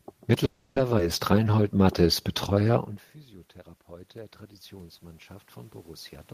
Mittlerweile ist Reinhold Mathes Betreuer und Physiotherapeut der Traditionsmannschaft von Borussia Dortmund.